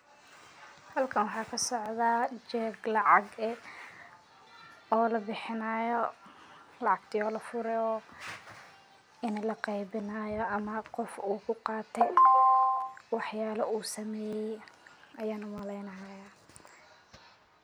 Halkaan waxa kaa socdaa jeeg lacaag eeh oo laa bixiinayo lacagtii walaa fuure inii laa qeybiinayo ama qof uu kuu qaate wax yalaa uu sameyee ayan uu maleynaaya.